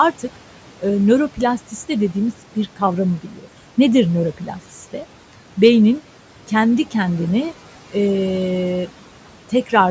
artık e, nöroplastiste dediğimiz bir kavramı biliyoruz. Nedir nöroplastiste? Beynin kendi kendini e, tekrardan